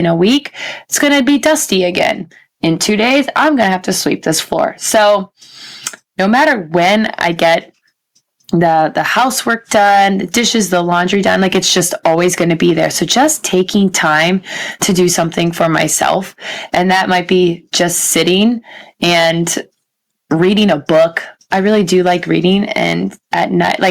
a week, it's going to be dusty again. In 2 days, I'm going to have to sweep this floor. So, no matter when I get the the housework done, the dishes, the laundry done, like it's just always going to be there. So just taking time to do something for myself and that might be just sitting and reading a book. I really do like reading and at night like